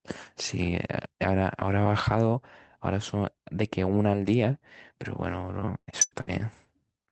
Sí, eh, ahora, ahora ha bajado, ahora son de que una al día, pero bueno, bro, eso está bien.